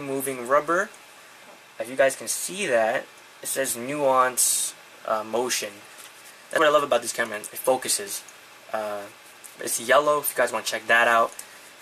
Moving Rubber. If you guys can see that, it says Nuance Motion. That's what I love about this camera. It focuses. Uh, it's yellow. If you guys want to check that out.